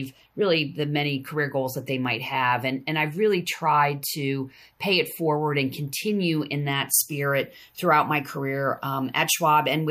really the many career goals that they might have. And, and I've really tried to pay it forward and continue in that spirit throughout my career um, at Schwab and